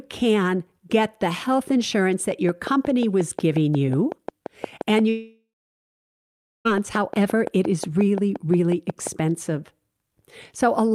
can get the health insurance that your company was giving you and you months. However, it is really, really expensive. So a